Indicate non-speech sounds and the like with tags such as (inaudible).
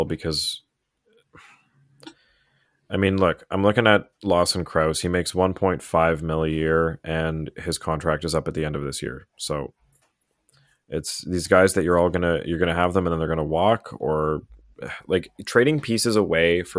because I mean, look, I'm looking at Lawson Crouse. He makes 1.5 mil a year, and his contract is up at the end of this year. So it's these guys that you're all gonna you're gonna have them, and then they're gonna walk, or (sighs) like trading pieces away for